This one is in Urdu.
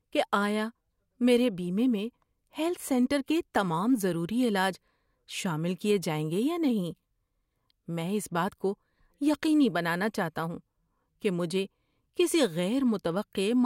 کہ آیا میرے بیمے میں ہیلتھ سینٹر کے تمام ضروری علاج شامل کیے جائیں گے یا نہیں۔ میں اس بات کو یقینی بنانا چاہتا ہوں کہ مجھے کسی غیر متوقع